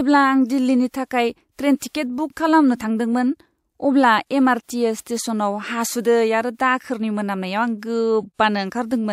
जेब्ला आं दिल्लीनि थाखाय ट्रेन टिकेट बुक खालामनो थांदोंमोन, अब्ला एम.आर.टी.एस. स्टेशनआव हासुदै आरो दाखोरनि मोनामनायाव आं गोबानो ओंखारदोंमोन!